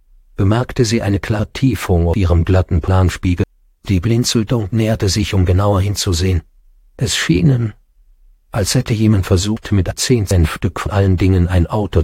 bemerkte sie eine kleine Vertiefung auf ihrem glatten Porzellanspiegel. Die Blinzeldung näherte sich, um genauer hinzusehen. Es schienen, als hätte jemand versucht, mit Zehnzentstück von allen Dingen ein Auto